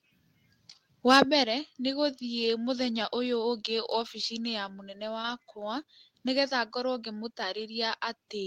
Wambere, nĩgũthiĩ mũthenya ũyũ ũngĩ obici-inĩ ya mũnene wakwa, nĩgetha ngorwo ngĩmũtarĩria atĩ